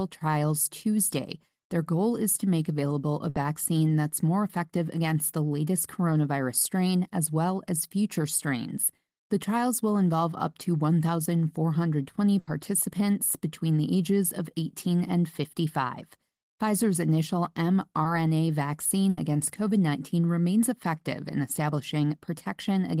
trials Tuesday. Their goal is to make available a vaccine that's more effective against the latest coronavirus strain as well as future strains. The trials will involve up to 1,420 participants between the ages of 18 and 55. Pfizer's initial mRNA vaccine against COVID 19 remains effective in establishing protection